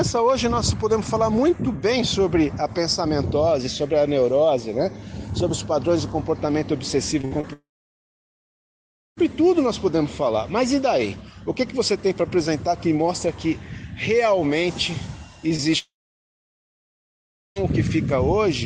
hoje nós podemos falar muito bem sobre a pensamentose, sobre a neurose, né? sobre os padrões de comportamento obsessivo compulsivo, sobre tudo nós podemos falar. Mas e daí? O que, que você tem para apresentar que mostra que realmente existe o que fica hoje